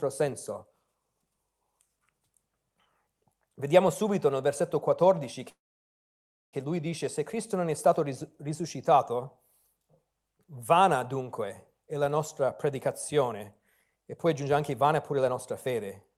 controsenso Vediamo subito nel versetto 14 che lui dice, se Cristo non è stato ris- risuscitato, vana dunque è la nostra predicazione. E poi aggiunge anche vana pure la nostra fede,